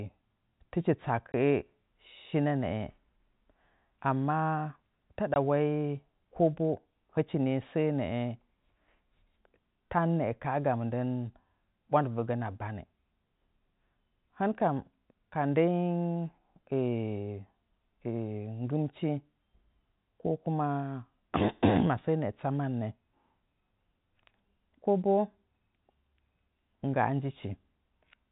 tɨchi tsakə'ə shinə nəə, amma taɗa wai kobo hɨchi nii səə nəə tan nəə ka'aga mɨndən bwanɗɨvəgəna banɨ. Hɨn kam ka ndənyi nggɨmchi, ko kuma masəə nəə tsamannə, kobo ngga nji chi